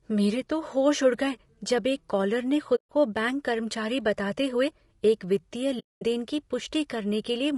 मेरे तो होश उड़ गए जब एक कॉलर ने खुद को बैंक कर्मचारी बताते हुए एक वित्तीय देन की पुष्टि करने के लिए